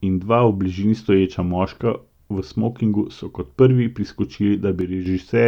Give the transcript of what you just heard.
in dva v bližini stoječa moška v smokingu so kot prvi priskočili, da bi režiserju